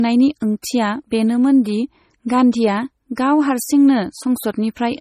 हमनायनि ओंथिआ बेनोमोन दि गान्धीआ गाव हारसिंनो संसदनिफ्राय